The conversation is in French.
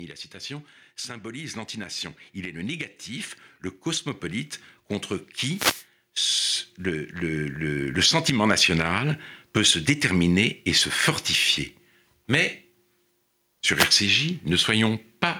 la citation, symbolise l'antination. Il est le négatif, le cosmopolite, contre qui le, sentiment national peut se déterminer et se fortifier. Mais, sur RCJ, ne soyons pas